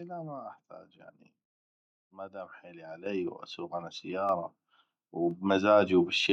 ما احتاج يعني ما دام حيلي علي واسوق انا سياره وبمزاجي وبالشي